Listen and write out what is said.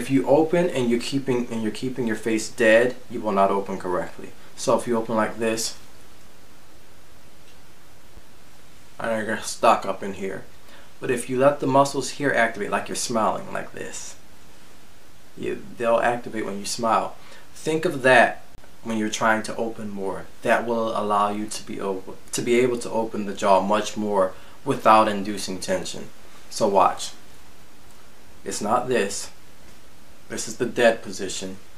if you open and you're keeping and you're keeping your face dead, you will not open correctly. So if you open like this, and you're going to stock up in here. But if you let the muscles here activate, like you're smiling like this, you, they'll activate when you smile. Think of that when you're trying to open more. That will allow you to be, open, to be able to open the jaw much more without inducing tension. So watch. It's not this. This is the dead position